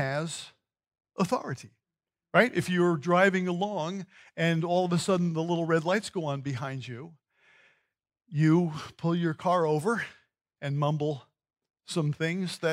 has authority, right? If you're driving along and all of a sudden the little red lights go on behind you, you pull your car over and mumble some things that